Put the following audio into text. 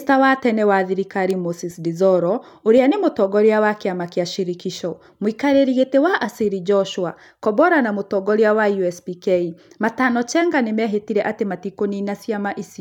wa tene wa thirikari Morris Dzoro ũrĩa nĩ mũtongoria wa kĩama kĩa Shirikisho, mũikarĩri gĩtĩ wa Asili Joshua Kombora na mũtongoria wa USPK Matano Chengo nĩ mehĩtire atĩ matikũnina Cima icio.